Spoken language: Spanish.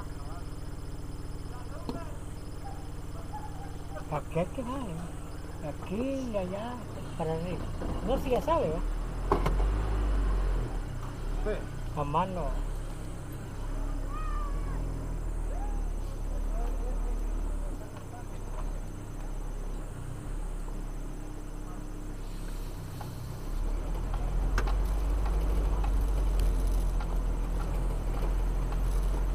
¿Para qué hay que dar? Eh? Aquí y allá, para arriba. No, si ya sabe, ¿eh? ¿Qué? A mano.